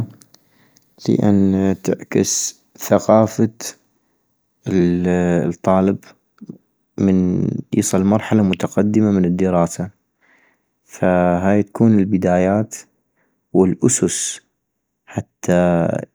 ، لان تعكس ثقافة الطالب من يصل مرحلة متقدمة من الدراسة - فهاي تكون البدايات والاسس حتى